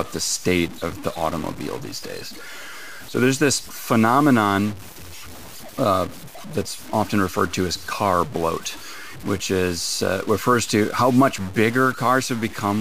the state of the automobile these days. So there's this phenomenon uh, that's often referred to as car bloat, which is uh, refers to how much bigger cars have become